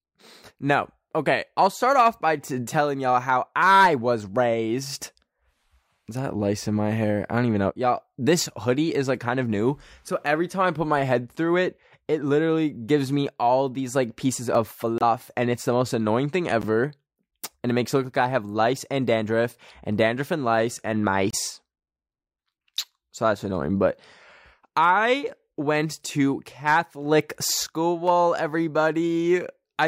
no, okay, I'll start off by t- telling y'all how I was raised. Is that lice in my hair? I don't even know. Y'all, this hoodie is like kind of new. So every time I put my head through it, it literally gives me all these like pieces of fluff and it's the most annoying thing ever. And it makes it look like I have lice and dandruff and dandruff and lice and mice. So that's annoying, but I went to Catholic school, everybody. I